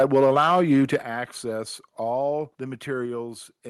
that will allow you to access all the materials